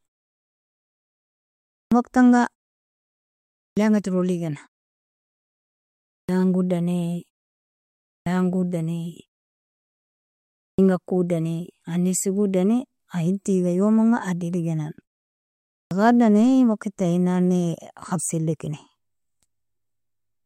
wagtanga eayilanga tirweli gena, wildeangodani, ahalingodani, aningakodani, anesigodani aine tiga youmanga adedi gena asdigadani wagitainani khalsilkini.